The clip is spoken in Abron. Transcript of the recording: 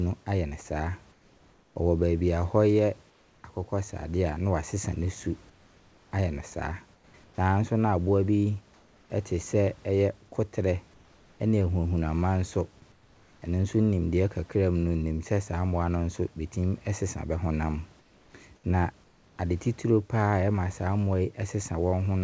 no ayɛ no saa. Ɔwɔ baabi a hɔ yɛ akokɔ saadɛ a na wasesa nsu su ayɛ no saa. Saa nso na aboa bi ɛte sɛ Kotrɛ ɛne ahunahunamma nso, ɛno nso, me nimdeɛ kakra mu no saa mmoa no nso bɛtumi sesa bɛhonam. Na ade titire paa ara ɛma saa mmoa yi bɛsesa wɔnhonam